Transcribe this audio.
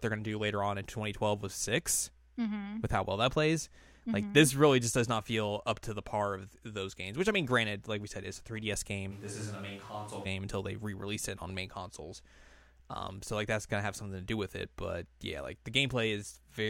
they're gonna do later on in 2012 with six, Mm-hmm. with how well that plays. Like mm-hmm. this really just does not feel up to the par of those games. Which I mean, granted, like we said, it's a 3DS game. This isn't a main console game until they re-release it on main consoles. Um, so like that's gonna have something to do with it, but yeah, like the gameplay is